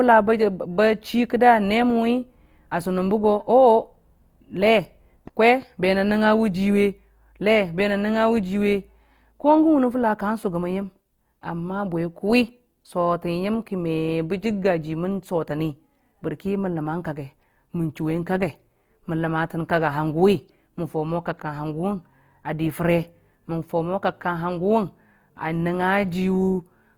fʊta ba chi kida nemu li a sʊnʊnbe go oo le kwe be nan nəngnga wʊ le kwe be nan nəngnga wʊ jiwe gən wʊne fʊla kaan sʊgʊm yənm amma bwe kʊwi sotən bagi yəm ki mebə jəgga ji mən sotəna bərki mən ləmang kage mən fan mo yəngnga kak a hangʊwi mən faas mo kak a di fʊre mən fau mo kak ka hanjimən a chi ngagu